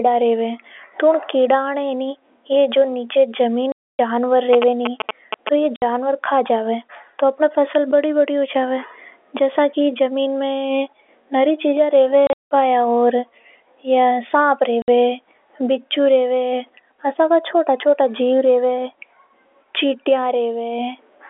कीड़ा रेवे नि उन सब ए ये। जमीन रेबा वाला जानवर का जावे। जिसे अपनी फसल खराब होभा से बच जावे। जसा की जमीन में साप, चींटियां, और भी नरा सारा जानवर रेवे जो घणा काम